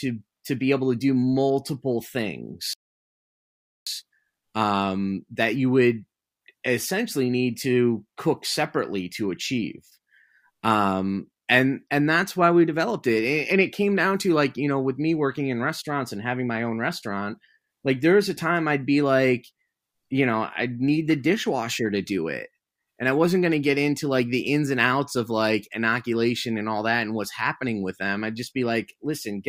to to be able to do multiple things um, that you would essentially need to cook separately to achieve. Um, and and that's why we developed it. And it came down to like you know, with me working in restaurants and having my own restaurant like there was a time I'd be like, you know, I'd need the dishwasher to do it. And I wasn't going to get into like the ins and outs of like inoculation and all that and what's happening with them. I'd just be like, listen,